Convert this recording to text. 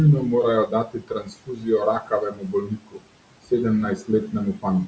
Nujno morajo dati transfuzijo rakavemu bolniku, sedemnajstletnemu fantu.